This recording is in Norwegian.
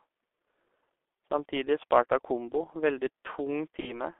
Samtidig, Sparta Combo, veldig tung time.